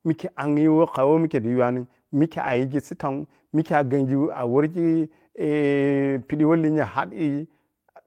m mikkei ayigi sittau, mikke a’ghengi-a’worgii pidi weh linga hadigi